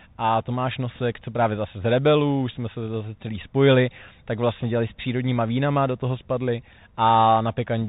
a Tomáš Nosek, co právě zase z Rebelů, už jsme se zase celý spojili, tak vlastně dělali s přírodníma vínama, do toho spadli a na Pekandě,